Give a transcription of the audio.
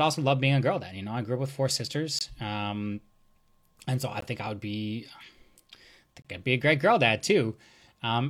also love being a girl dad. You know, I grew up with four sisters, um, and so I think I would be, I think I'd be a great girl dad too. Um,